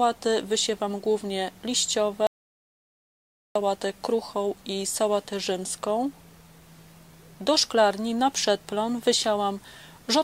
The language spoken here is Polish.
Sałaty wysiewam głównie liściowe, sałatę kruchą i sałatę rzymską. Do szklarni na przedplon wysiałam